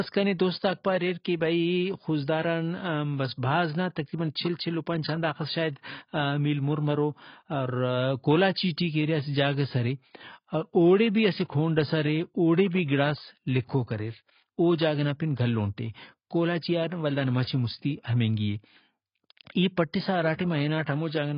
کنے دوستاک پاریر کہ بھئی خضداران بس بھاز نہ تقریباً چھل چھل ؤ پنچ ہنداخس شاید میل مُر مرو اور کھولاچی ٹی کہ ارے اسہ جاگہ ئس ارے اور اوڑے بھی اسہ کھونڈس ارے اوڑے بھی گڑاس لکھوک اریر۔ اوجاگہ نا پن دھلونٹ اے۔ کھولاچی آن ولدانا مچہ مُستی ہمینگی اے۔ ای پٹسا ہرا ٹائما ہناٹ ہمو جاگہ